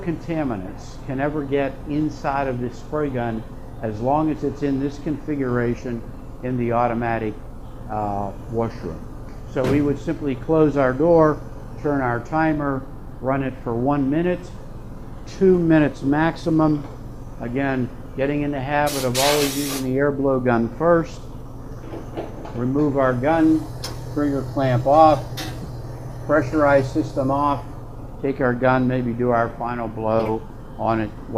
contaminants can ever get inside of this spray gun as long as it's in this configuration in the automatic uh, washroom. So we would simply close our door, turn our timer, run it for one minute, two minutes maximum. Again, getting in the habit of always using the air blow gun first. Remove our gun, trigger clamp off, pressurized system off, take our gun, maybe do our final blow on it,